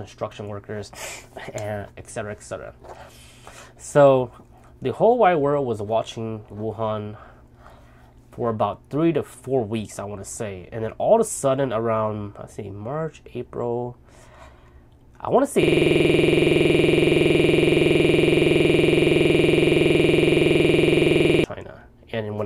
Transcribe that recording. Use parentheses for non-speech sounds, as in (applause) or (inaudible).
construction workers, (laughs) and etc. etc. So the whole wide world was watching Wuhan for about three to four weeks, I want to say. And then all of a sudden, around, I see, March, April, I want to say China. And when